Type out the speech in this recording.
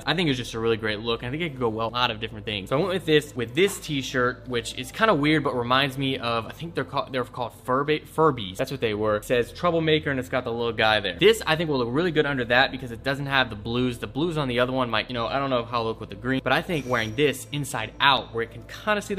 I think it's just a really great look. I think it could go well a lot of different things. So I went with this, with this t-shirt, which is kind of weird, but reminds me of, I think they're called, they're called Furby, Furbies. That's what they were. It says Troublemaker and it's got the little guy there. This I think will look really good under that because it doesn't have the blues. The blues on the other one might, you know, I don't know how it'll look with the green, but I think wearing this inside out where it can kind kind of see the